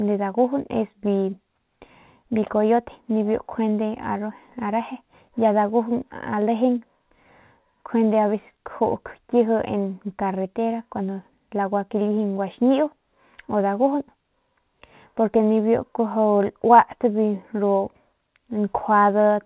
biu dagujun mas es biu coyote y biu njuande reje ya dagujun areje njuande aveces kakiji en carretera kuandu guakalijin guaxñiu y dagujun porque biu kuajau lauat njuadat